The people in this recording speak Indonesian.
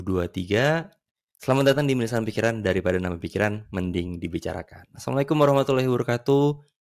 2023. Selamat datang di Menisan Pikiran daripada nama pikiran mending dibicarakan. Assalamualaikum warahmatullahi wabarakatuh.